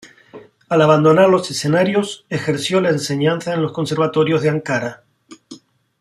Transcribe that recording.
Al abandonar los escenarios ejerció la enseñanza en los Conservatorios de Ankara.